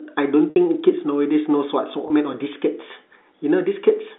I don't think kids nowadays knows what's walkman or diskettes you know diskettes